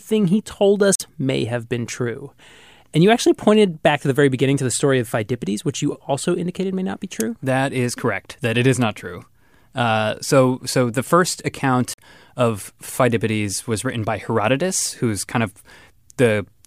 he told us may have been true. And you actually pointed back to the very beginning to the story of Phidippides, which you also indicated may not be true. That is correct. That it is not true. Uh, so, so the first account of Phidippides was written by Herodotus, who's kind of the